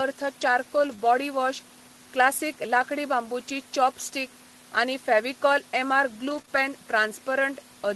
अर्थ charcoal body wash, classic लांकडी बांबूची चॉपस्टीक आनी Fevicol MR glue pen transparent